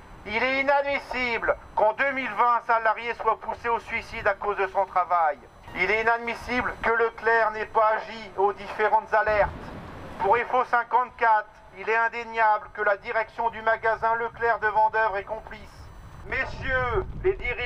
Il est inadmissible qu'en 2020, un salarié soit poussé au suicide à cause de son travail. Il est inadmissible que Leclerc n'ait pas agi aux différentes alertes. Pour IFO 54, il est indéniable que la direction du magasin Leclerc de Vendœuvre est complice. Messieurs les dirigeants